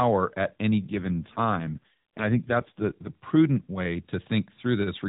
power at any given time. And I think that's the, the prudent way to think through this,